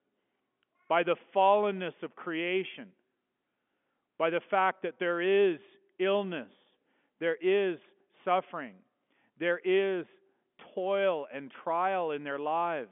by the fallenness of creation by the fact that there is illness, there is suffering, there is toil and trial in their lives,